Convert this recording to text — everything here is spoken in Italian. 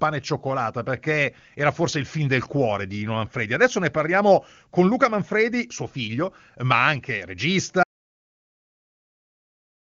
pane e cioccolata? Perché era forse il film del cuore di Nino Manfredi. Adesso ne parliamo con Luca Manfredi, suo figlio, ma anche regista,